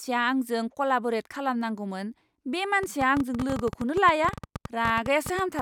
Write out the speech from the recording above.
मानसिया आंजों कलाब'रेट खालामनांगौमोन, बे मानसिया आंजों लोगोखौनो लाया, रागायासो हामथारला